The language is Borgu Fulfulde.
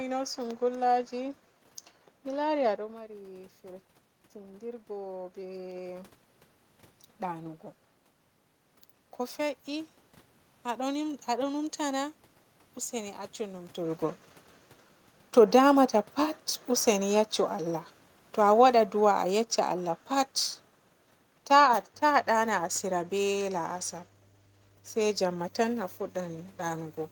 Noy sugullaji mi laari a ɗo maari firtirdingo be ndanugo. Ko fe'i? Aɗo num-numta na? Useni accu numturgo, to damata pat useni yeccu Allah. To a waada du'a a yecca Allah pat. Ta-ta ndana asira be la'asar se jemma tan a fuddan ndanugo,